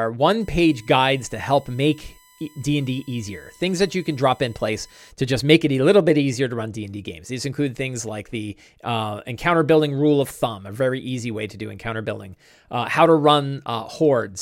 one page guides to help make D&D easier. Things that you can drop in place to just make it a little bit easier to run D&D games. These include things like the uh, encounter building rule of thumb, a very easy way to do encounter building. Uh, how to run uh, hordes